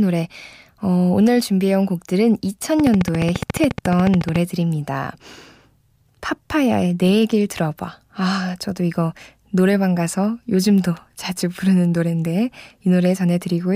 노래. 어, 오늘 준비해온 곡들은 2000년도에 히트했던 노래들입니다. 파파야의 내 얘기를 들어봐. 아, 저도 이거 노래방 가서 요즘도 자주 부르는 노래인데 이 노래 전해드리고요.